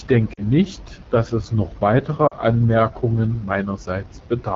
denke nicht, dass es noch weiterer Anmerkungen meinerseits bedarf.